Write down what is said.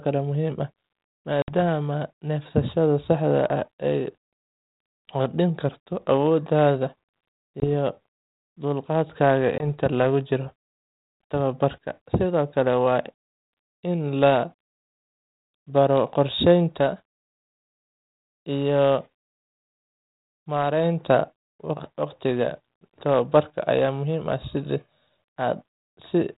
kale muhiim ah, maadaama neefsashada saxda ah ay kordhin karto awooddaada iyo dulqaadkaaga inta lagu jiro tababarka. Sidoo kale, in la baro qorsheynta iyo maaraynta waqtiga tababarka ayaa muhiim ah, si aad si